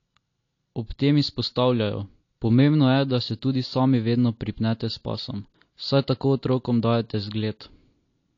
Ob tem izpostavljajo: 'Pomembno je, da se tudi sami vedno pripnete s pasom, saj tako otrokom dajete zgled.